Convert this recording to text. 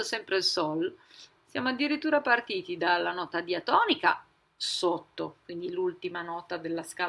sempre il Sol, siamo addirittura partiti dalla nota diatonica sotto, quindi l'ultima nota della scala